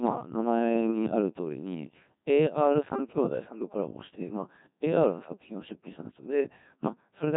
まあ、名前にある通りに、AR3 兄弟さんとコラボして、まあ、AR の作品を出品したんですよ。で、まあ、それだ